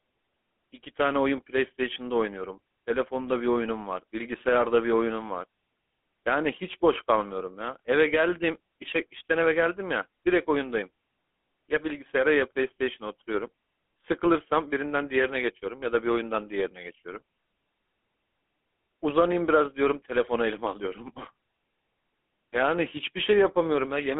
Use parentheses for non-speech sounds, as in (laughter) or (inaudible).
İki tane oyun PlayStation'da oynuyorum. Telefonda bir oyunum var. Bilgisayarda bir oyunum var. Yani hiç boş kalmıyorum ya. Eve geldim, işe, işten eve geldim ya. Direkt oyundayım. Ya bilgisayara ya PlayStation'a oturuyorum. Sıkılırsam birinden diğerine geçiyorum ya da bir oyundan diğerine geçiyorum. Uzanayım biraz diyorum, telefonu elime alıyorum. (laughs) Yani hiçbir şey yapamıyorum ya. Yemek